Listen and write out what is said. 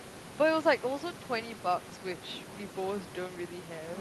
but it was like also twenty bucks which we both don't really have